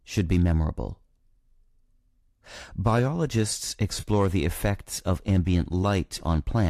should be memorable. Biologists explore the effects of ambient light on